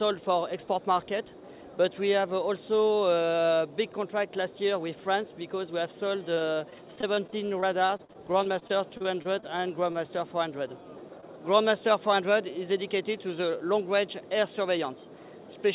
sold for export market, but we have also a uh, big contract last year with France because we have sold uh, 17 radars, Ground Master 200 and Ground Master 400. Ground Master 400 is dedicated to the long-range air surveillance, specially